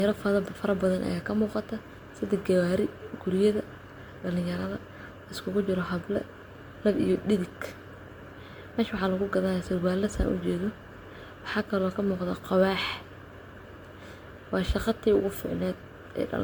fara badan ayaa kamuuqata iyo gawaari guriyada dhalinyarada iskuugu jiraan hablo lab iyo dhidig mesha waxaa lagu gadanayaa surwaala sidaan mesha ooga jeedno waxaa kaloo kamuqda quwax waa shaqa tii ugu ficneet ee